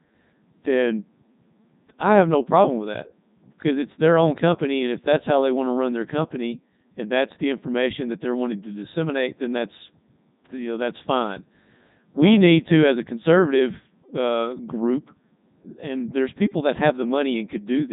then I have no problem with that because it's their own company, and if that's how they want to run their company, and that's the information that they're wanting to disseminate, then that's you know that's fine. Right. We need to, as a conservative uh, group, and there's people that have the money and could do